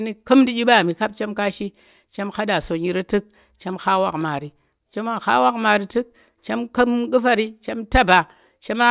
nu̱ ku̱mndi ɗyi ɓarem kap chem ka shi chem khafa sonyin tu̱k chem kha wakhmaari, chema kha wakhmaari tu̱k, chem ku̱m Qu̱fqari chem taba chema